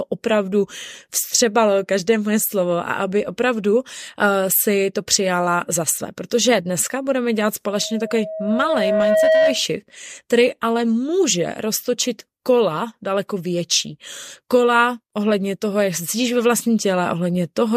opravdu vstřebalo každé moje slovo a aby opravdu uh, si to přijala za své. Protože dneska budeme dělat společně takový malý mindsetový shift, který ale může roztočit kola daleko větší. Kola ohledně toho, jak se cítíš ve vlastním těle, ohledně toho,